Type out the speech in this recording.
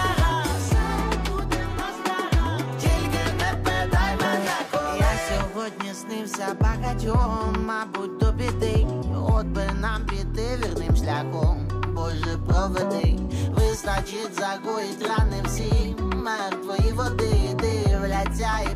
Зізнався багатьом, мабуть, до біди, от би нам піти вірним шляхом, Боже проведи, вистачить загоїть рани всі мертвої води, дивляться і